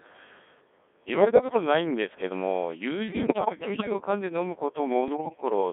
言われたことはないんですけども友人は牛乳を噛んで飲むことを物心を